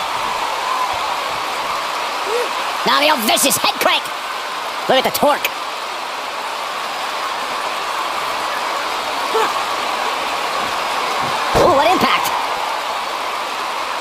Now the old vicious head crank. Look at the torque.